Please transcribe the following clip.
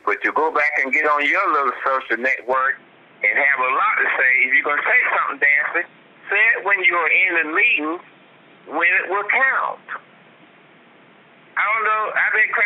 but you go back and get on your little social network and have a lot to say. If you're going to say something, Dancy, say it when you're in the meeting when it will count been